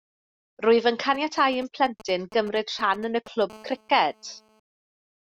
Rwyf yn caniatáu i'm plentyn gymryd rhan yn y clwb criced